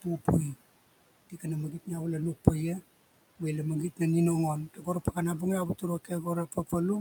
pupui. Tikana magit nina iau vala nuk paia, ma ila magit na ninongon. Tago ra pakana bung iau vatur vake go ra papalum,